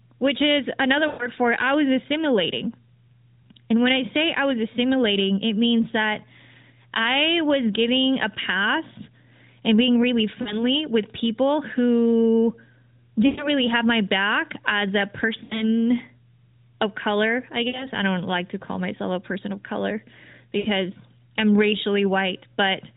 which is another for I was assimilating. And when I say I was assimilating, it means that I was giving a pass and being really friendly with people who didn't really have my back as a person of color, I guess. I don't like to call myself a person of color because I'm racially white, but